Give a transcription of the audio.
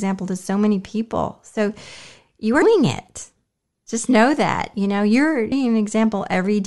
example to so many people. So you are doing it. Just know that. You know, you're you're being an example every